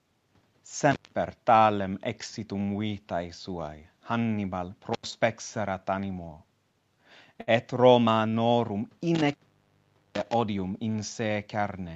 Semper talem exitum vitae suae Hannibal prospexerat animo, et Roma norum odium in se carnens